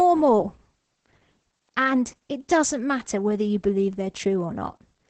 Normal. And it doesn't matter whether you believe they're true or not.